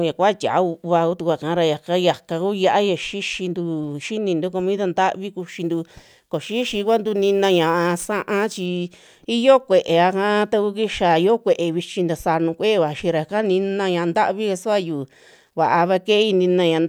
ya kuaa tia'a uuva tukua kara yaka, yaka kuu yia'a ya xixintu xinitu comida ntavi kuxintu koo xixi kuantu nina ñaa sa'a chi iyoo kue'ea kaa taku kixia, yo'o kue'e vichi tasaa nuju kue'e vaxi ra ika nina ñaa ntavi kasuaa yuu va'ava keei nina ñaa